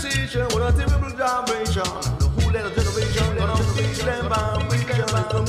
what a terrible vibration. The whole little generation gonna feel them vibration. It's the